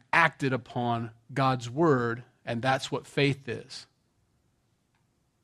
acted upon God's word and that's what faith is